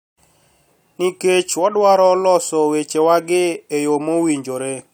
Nikech wadwaro loso wechewagi e yo mowinjore